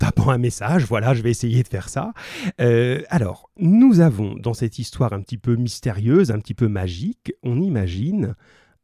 tapant un message. Voilà, je vais essayer de faire ça. Euh, alors, nous avons dans cette histoire un petit peu mystérieuse, un petit peu magique, on imagine